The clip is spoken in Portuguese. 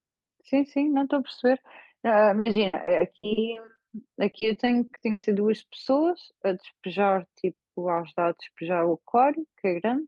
Sim, sim, não estou a perceber. Ah, imagina, eh, aqui, aqui eu tenho que, tenho que ser duas pessoas a despejar, tipo, a ajudar a despejar o aquário, que é grande.